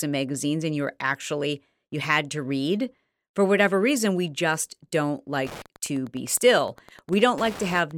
and magazines and you were actually, you had to read? For whatever reason, we just don't like to be still. We don't like to have